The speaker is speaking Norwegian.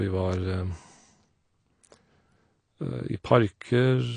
vi var i parker.